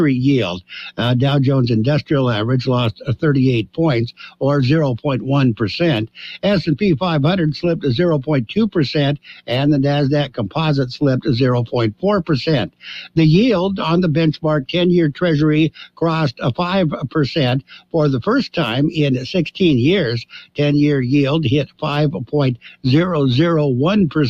yield. Dow Jones Industrial Average lost 38 points or 0.1%. S&P 500 slipped 0.2% and the Nasdaq Composite slipped 0.4%. The yield on the benchmark 10-year Treasury crossed 5% for the first time in 16 years. 10-year yield hit 5.001%